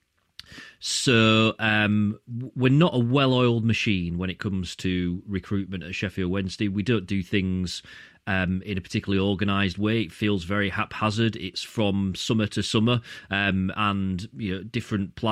So um, we're not a well-oiled machine when it comes to recruitment at Sheffield Wednesday. We don't do things um, in a particularly organised way. It feels very haphazard. It's from summer to summer, um, and you know, different plan